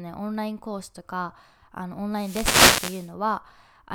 ね、オンラインコースとか、あの、オンラインレッスンっていうのは、あ